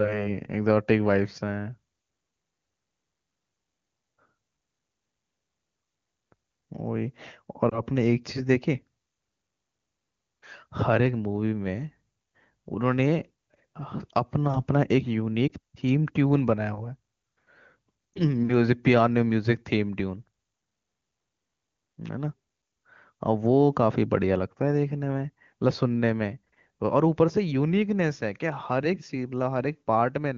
ही exotic vibes हैं वही और आपने एक चीज देखी हर एक मूवी में उन्होंने अपना अपना एक यूनिक थीम ट्यून बनाया हुआ है music piano music theme tune है ना और वो काफी बढ़िया लगता है देखने में मतलब सुनने में और ऊपर से यूनिकनेस है कि हर एक सी मतलब हर एक पार्ट में